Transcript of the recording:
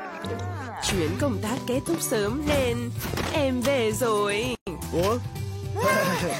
Chuyến công tác kết thúc sớm nên Em về rồi Ủa